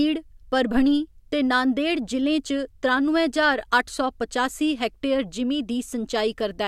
बीड, परभणी ते नांदेड़ जि'लें च त्रानुए ज्हार अट्ठ सौ पचासी हैक्टर जिमीं दी संचाई करदा